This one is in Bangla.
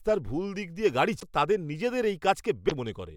রাস্তার ভুল দিক দিয়ে গাড়ি তাদের নিজেদের এই কাজকে মনে করে!